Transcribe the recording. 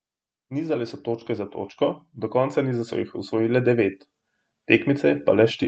Nizale so točke za točko, do konca niza so jih osvojile devet, tekmice pa le